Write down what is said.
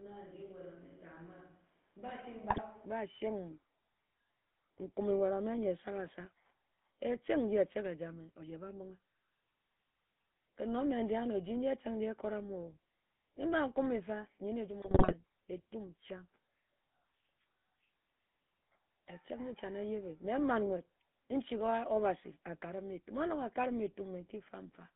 na nji nwut a-mme ta m-man. Mba ching mbak mba seng nkume nwut a-mme nyi esagasa. Etek nji, etek ejame oyeba-mbinghe. Kǝn nong mme ndi-anor, eji etek nji ekoram-o. Mba nkumme nfa nyen-ne ejum o-mmo yin, etom chang etǝk nchanne eyebe. Mme n-man nwut nchiga Obasi aka-rem etom, nki fam nfa